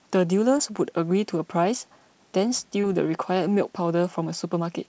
the dealers would agree to a price then steal the required milk powder from a supermarket